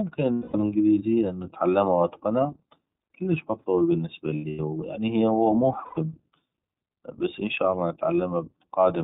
ممكن اللغة الانكليزية انو اتعلمه واتقنه كلش مطلوبي بالنسبه اللي ويعني هو مو حلم بس ان شاء الله نتعلمه بقادم